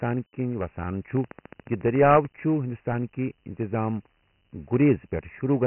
کِن وَسان چھُ یہِ دٔرِیاو چھُ ہِندوستانکِہ اِنتِظام غُریز پؠٹھ شُروع